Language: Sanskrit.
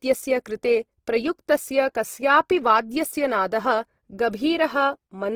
इत्यस्य कृते प्रयुक्तस्य कस्यापि वाद्यस्य नादः गभीरः,